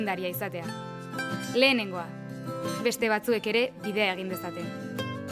intzindaria izatea. Lehenengoa, beste batzuek ere bidea egin dezaten.